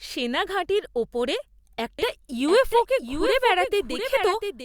সেনা ঘাঁটির ওপরে একটা ইউএফও কে ঘুরে বেড়াতে দেখে তো